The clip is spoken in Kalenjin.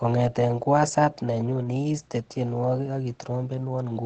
Kong'ete kwosat nenyu iiste tyenwogik akitrompenwa